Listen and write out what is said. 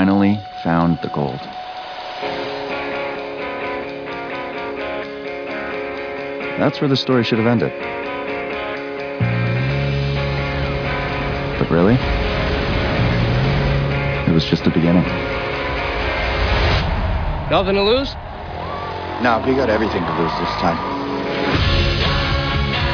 finally found the gold. That's where the story should have ended. But really, it was just the beginning. Nothing to lose? No, we got everything to lose this time.